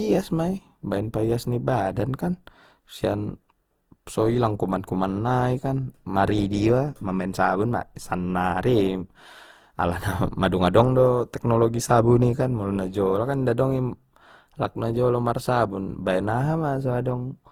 pahias ma i baen pahias ni badan kan sian so ilang kuman kuman nai kan maridi iba mamaen sabun ma sannari alana madung adong do teknologi sabun i kan molo na jolo kan inda dong i alak na jolo marsabun baen aha ma so adong